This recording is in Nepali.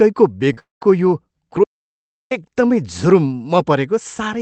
बेकरीको यो एकदमै झुरुम्म परेको सारै